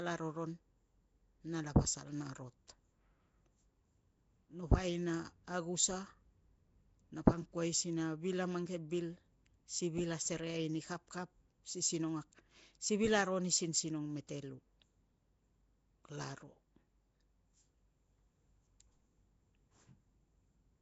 kala roron, na pasal ta rot. Napa aina agusa, napa angkuai si na vil a mang ke bil si vil asereai ni kapkap si vil aro ni sinsinong mete lu, kalaro.